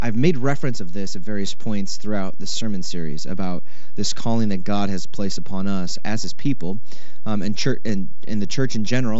I've made reference of this at various points throughout the sermon series about this calling that God has placed upon us as His people, um, and church and, in the church in general,